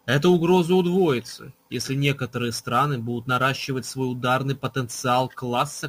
Эта угроза удвоится, если некоторые страны будут наращивать свой ударный потенциал класса